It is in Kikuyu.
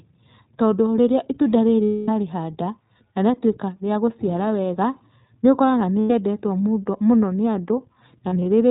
tondũ rĩrĩa itunda rĩrĩ warĩhanda, na rĩatuika rĩa gũciara wega, nĩ ũkoraga nĩrĩendetwo mũno nĩ andũ na nĩ rĩrĩ